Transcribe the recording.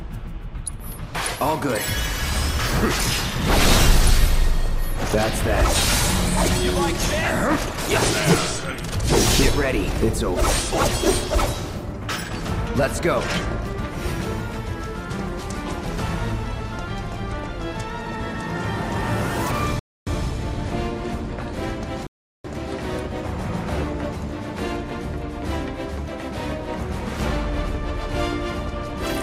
Let's go.